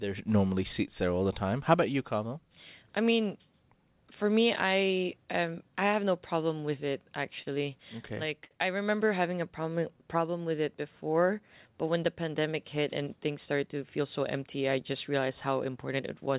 there's normally seats there all the time. How about you, Carmel? I mean, for me, I um I have no problem with it actually. Okay. Like I remember having a problem problem with it before, but when the pandemic hit and things started to feel so empty, I just realized how important it was